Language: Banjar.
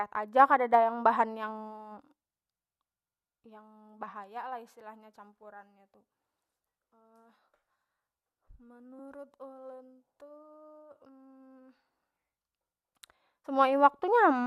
sehat aja kadada bahan yang- yang bahaya lah istilahnya campurannya tu. menurut ulun tu semua iwak tu